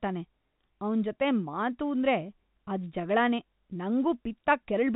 ಇರ್ತಾನೆ, ಅವ್ನ್‌ ಜೊತೆ ಮಾತೂಂದ್ರೆ ಅದ್ ಜಗ್ಳನೇ, ನಂಗೂ ಪಿತ್ತ ಕೆರಳ್ಬಿಡತ್ತೆ.